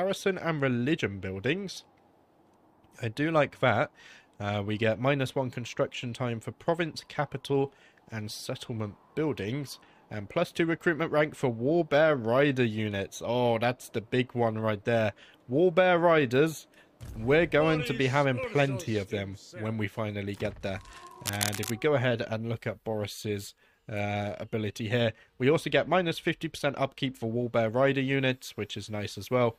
garrison and religion buildings. I do like that. Uh, we get minus one construction time for province, capital, and settlement buildings. And plus two recruitment rank for War Bear Rider units. Oh, that's the big one right there. War Bear Riders. We're going to be having plenty of them when we finally get there. And if we go ahead and look at Boris's uh, ability here, we also get minus 50% upkeep for War Bear Rider units, which is nice as well.